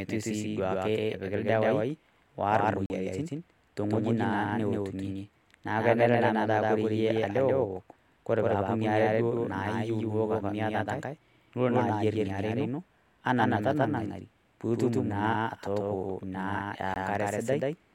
ituepiki ildawai oar imoyiaritin tenewueji na naetumye neaku kenaere metaabtenaku iyie ook na iyieu niwol amu miiata enkare nieok nilo na ayier metanangari pitumoki naa aaok a enkare sidai